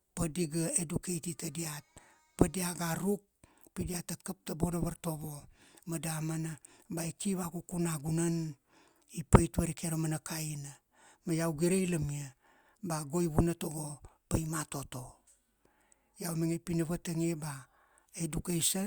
Pa di ga educatita diat. Pa diaga ruk pi diata kap ta vartovo ma damana ba i ki vakuku nagunan, i pait varike ra mana kaina ma iau gire ilamia, ba go i vuna tago pai matoto. Iau mainge pi ina vatang ia ba education